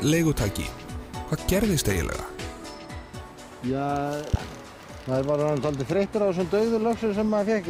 leigutæki. Hvað gerðist eiginlega? Já, það var hann svolítið þreytur á þessum döðulöksu sem maður fekk.